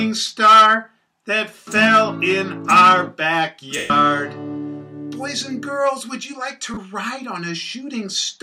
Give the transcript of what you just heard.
star that fell in our backyard. Boys and girls, would you like to ride on a shooting star